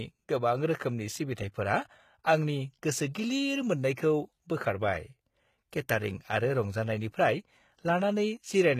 गोबां रोखोमनि सिबिथाइफोरा आंनि गोसो गिलिर मोननायखौ बोखारबाय-केटारिं आरो रंजानायनिफ्राय लानानै जिरायनायनि